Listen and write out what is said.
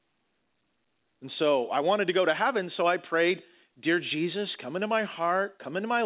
And so I wanted to go to heaven, so I prayed, Dear Jesus, come into my heart, come into my